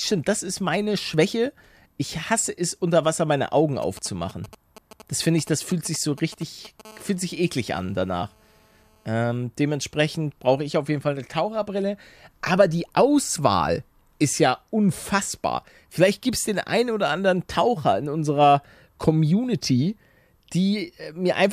stimmt, das ist meine Schwäche. Ich hasse es, unter Wasser meine Augen aufzumachen. Das finde ich, das fühlt sich so richtig, fühlt sich eklig an danach. Ähm, dementsprechend brauche ich auf jeden Fall eine Taucherbrille. Aber die Auswahl ist ja unfassbar. Vielleicht gibt es den einen oder anderen Taucher in unserer Community, die äh, mir einfach